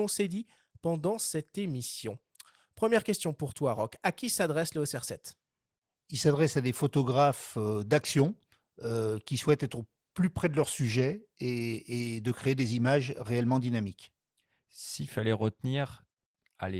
s'est dit pendant cette émission. Première question pour toi, Rock. À qui s'adresse le OCR7 Il s'adresse à des photographes euh, d'action euh, qui souhaitent être au plus près de leur sujet et, de créer des images réellement dynamiques. S'il fallait retenir, allez,